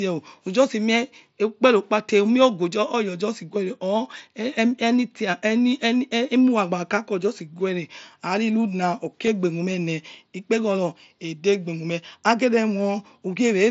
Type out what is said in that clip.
ujusi mie ukpe re okpate umie oguejor orja ojoci guereh or enything eny eny eny ehemu ragbe mumeh agere mor ugie